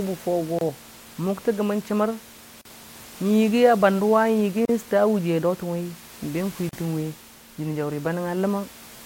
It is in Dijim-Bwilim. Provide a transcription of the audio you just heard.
fan go mʊktətən chəmər yəgi a banduwa nyəgi sʊtawe ji a daʊtənwi ben kwitənwe jəni jaʊri ba nəngnga ləmang